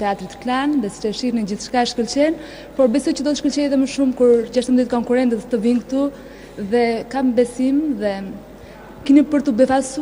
teatrit klan, dhe si që shirë në gjithë shka shkëlqen, por besoj që do të shkëlqen edhe më shumë kër 16 konkurentët të vinë këtu, dhe kam besim dhe kini për të befasuar